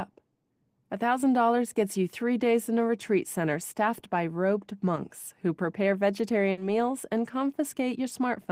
up. $1,000 gets you three days in a retreat center staffed by robed monks who prepare vegetarian meals and confiscate your smartphone